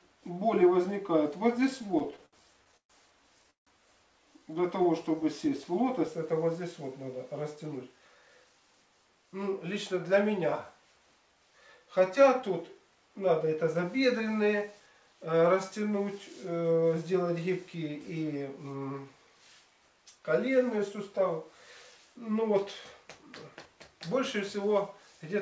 боли возникает вот здесь вот. Для того, чтобы сесть в лотос, это вот здесь вот надо растянуть. Ну, лично для меня. Хотя тут надо это забедренные э, растянуть, э, сделать гибкие и э, коленные суставы. Ну вот, больше всего где-то